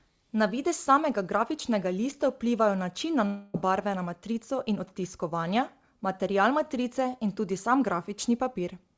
Na videz samega grafičnega lista vplivajo način barve na matrico in odtiskovanja, material matrice in tudi sam grafični papir.